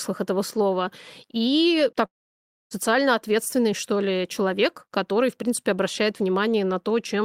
смыслах этого слова, и социально ответственный, что ли, человек, который, в принципе, обращает внимание на то,